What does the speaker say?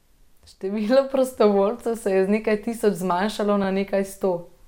Število prostovoljcev se je z nekaj tisoč zmanjšalo na nekaj sto.